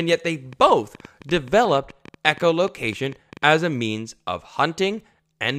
And yet they both developed echolocation as a means of hunting and